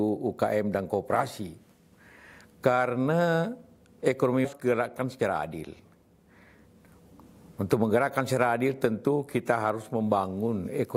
UKM dan kooperasi Karena ekonomi gerakkan secara adil. Untuk menggerakkan secara adil tentu kita harus membangun